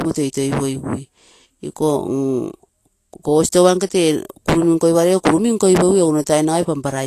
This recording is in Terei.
toi toipogigui iko, nn ikoogo store nke tee kuruming koi parei ogo kuru min koipogigui. Egu nno tainoro nagai pan paraing